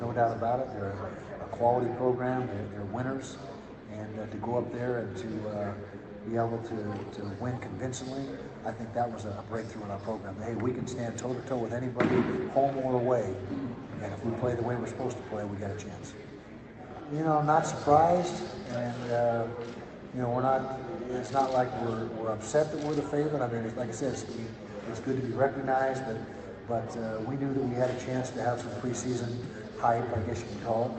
no doubt about it. They're a, quality program, they're, they're winners. And uh, to go up there and to uh, be able to, to win convincingly, I think that was a breakthrough in our program. Hey, we can stand toe to toe with anybody, home or away. And if we play the way we're supposed to play, we got a chance. You know, I'm not surprised. And, uh, you know, we're not, it's not like we're, we're upset that we're the favorite. I mean, like I said, it's, it's good to be recognized, but, but uh, we knew that we had a chance to have some preseason hype, I guess you can call it,